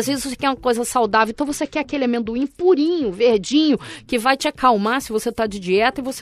vezes você quer uma coisa saudável, então você quer aquele amendoim purinho, verdinho, que vai te acalmar se você está de dieta e você